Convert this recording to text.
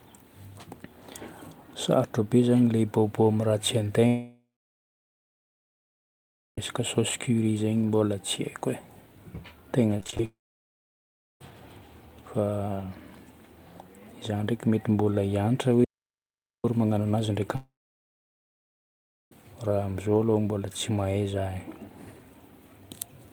Sarotra be zagny le hibôbô amin'ny raha tsy hain-tegna resaka sauce curry zagny mbola tsy haiko e. Tegna tsy Fa za ndraiky mety mbola hianatra magnano ananjy ndraika raha amin'izao aloha mbola tsy mahay za.